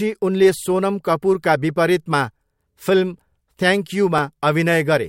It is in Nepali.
उनले सोनम कपुरका विपरीतमा फिल्म 'थ्याङ्क यु'मा अभिनय गरे।